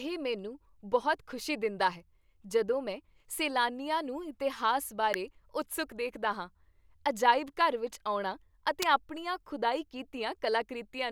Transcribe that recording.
ਮੈਨੂੰ ਬਹੁਤ ਖੁਸ਼ੀ ਦਿੰਦਾ ਹੈ ਜਦੋਂ ਮੈਂ ਸੈਲਾਨੀਆਂ ਨੂੰ ਇਤਿਹਾਸ ਬਾਰੇ ਉਤਸੁਕ ਦੇਖਦਾ ਹਾਂ, ਅਜਾਇਬ ਘਰ ਵਿੱਚ ਆਉਣਾ, ਅਤੇ ਆਪਣੀਆਂ ਖੁਦਾਈ ਕੀਤੀਆਂ ਕਲਾਕ੍ਰਿਤੀਆਂ